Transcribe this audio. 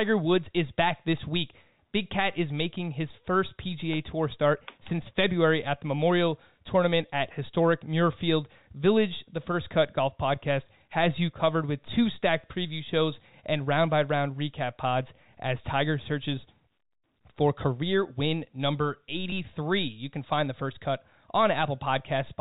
Woods is back this week. Big Cat is making his first PGA Tour start since February at the Memorial Tournament at historic Muirfield Village. The First Cut Golf Podcast has you covered with two stacked preview shows and round by round recap pods as Tiger searches for career win number 83. You can find the first cut on Apple Podcast,